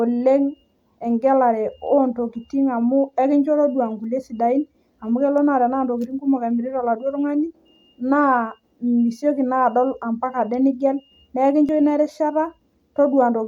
oleng engelare ontokiting amu ekincho todua inkulie sidain amu kelo naa tenaa intokiting kumok emirita oladuo tung'ani naa misioki naa adol ampaka ade nigel neekincho ina erishat todua intokiting